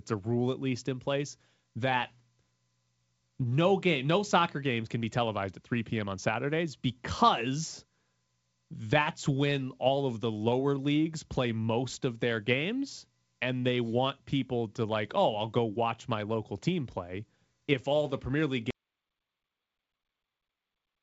it's a rule at least in place that no game, no soccer games can be televised at 3 p.m. on Saturdays because that's when all of the lower leagues play most of their games and they want people to like, "Oh, I'll go watch my local team play." If all the Premier League